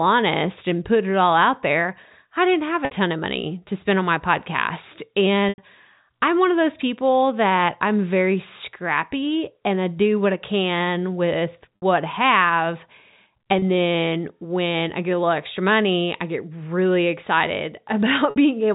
honest and put it all out there. I didn't have a ton of money to spend on my podcast. And I'm one of those people that I'm very scrappy and I do what I can with what I have. And then when I get a little extra money, I get really excited about being